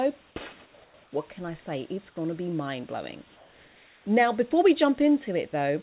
what can I say? It's going to be mind blowing. Now, before we jump into it though,